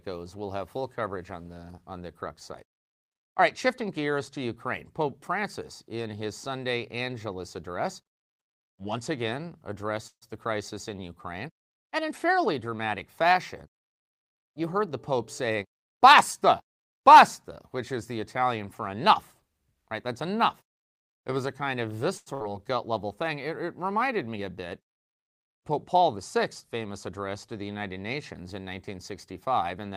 goes. We'll have full coverage on the on the Crux site. All right, shifting gears to Ukraine, Pope Francis, in his Sunday Angelus address, once again addressed the crisis in Ukraine, and in fairly dramatic fashion. You heard the Pope saying, Basta, basta, which is the Italian for enough, right? That's enough. It was a kind of visceral, gut level thing. It, it reminded me a bit. Pope Paul VI's famous address to the United Nations in 1965, and